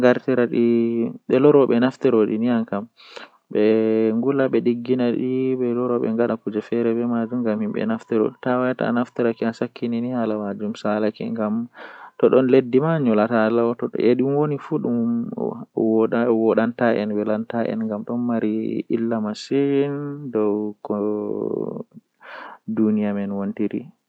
koomoi don tokka mo.